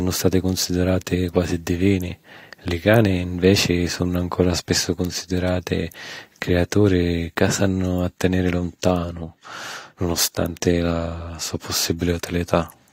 stati cunsidirati quasi divini. Li cani, nveci, sunnu ancora spissu cunsidirati criaturi ca s'hannu a teniri luntanu nunustanti la so possìbili utilità.